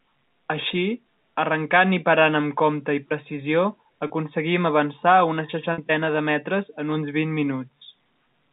Així, arrencant i parant amb compte i precisió aconseguim avançar una seixantena de metres en uns vint minuts.